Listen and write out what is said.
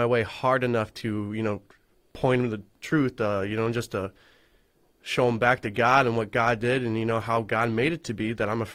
way hard enough to you know point them to the truth, uh, you know, just to show them back to God and what God did and you know how God made it to be, that I'm